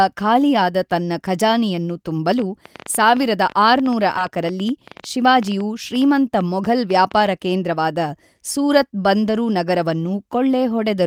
ಖಾಲಿಯಾದ ತನ್ನ ಖಜಾನೆಯನ್ನು ತುಂಬಲು, ೧೬೬೪ ರಲ್ಲಿ ಶಿವಾಜಿಯು ಶ್ರೀಮಂತ ಮೊಘಲ್ ವ್ಯಾಪಾರ ಕೇಂದ್ರವಾದ ಸೂರತ್ ಬಂದರು ನಗರವನ್ನು ಕೊಳ್ಳೆ ಹೊಡೆದರು.